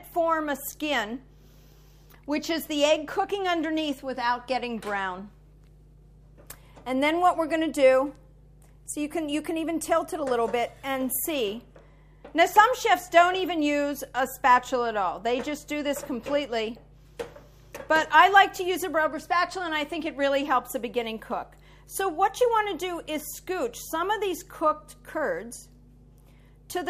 form a skin, which is the egg cooking underneath without getting brown. And then what we're going to do, so you can, you can even tilt it a little bit and see. Now some chefs don't even use a spatula at all. They just do this completely. But I like to use a rubber spatula and I think it really helps a beginning cook. So what you want to do is scooch some of these cooked curds to the